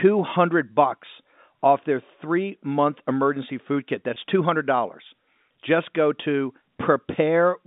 200 bucks off their 3-month emergency food kit. That's $200. Just go to